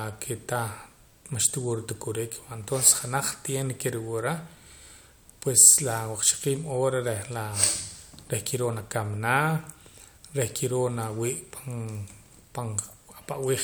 ke tah max tiwura ta kurik va entonces janaj tiene ke nriwura pues la waqxaqiib' hora reh la reh kiroo nakamana reh kiroo nawii' pan pan ahpa'wii'